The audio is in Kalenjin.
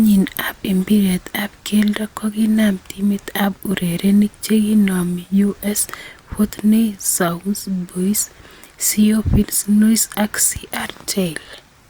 nyin ab mbirrt ab keldo kokiname timit ab urerenik chikinomi US Fortenay-sous-Bois, CO Vincennois ak Cr�teil.